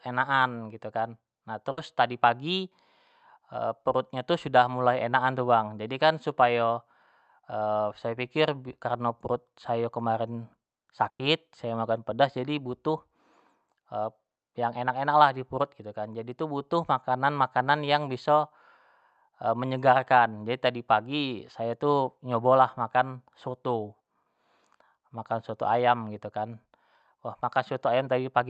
enak an gitu kan, nah terus tadi pagi perutnyo tu sudah mulai enak an tu bang, jadikan supayo sayo piker kareno perut sayo kemaren sakit sayo makan pedas jadi butuh yang enak-enak lah di perut gitu kan, jadi tu butuh makanan-makanan yang biso menyegarkan, jadi tadi pagi sayo tu cubolah makan soto, makan soto ayam gitu kan, wah makan soto ayam tadi pagi